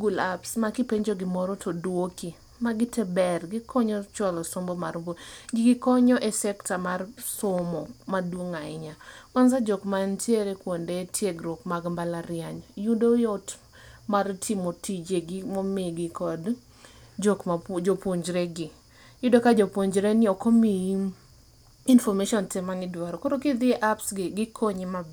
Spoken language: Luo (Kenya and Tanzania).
apps, makipenjo gimoro to duoki, magi tee ber, gikonyo chwalo somo mar mbui, gigi konyo e sekta mar somo maduong ahinya, kwanza jokma nitie kuonde tiegruk mag mbalariany, yudo yot mar timo tijegi momigi kod jokma puonjogi, jopuonjre gi ,iyudo ka jopuonjre ok omiyi information tee midwaro koro kidhiye apps gi gikonyi maber